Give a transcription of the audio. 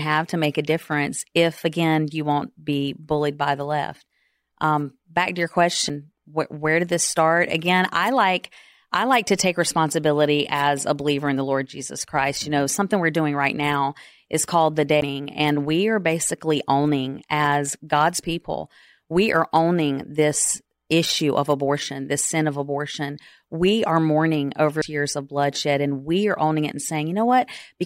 have to make a difference if again you won't be bullied by the left. Um, back to your question, wh- where did this start? Again, I like I like to take responsibility as a believer in the Lord Jesus Christ. You know, something we're doing right now is called the Day Mourning, and we are basically owning as God's people. We are owning this issue of abortion, this sin of abortion. We are mourning over years of bloodshed and we are owning it and saying, you know what?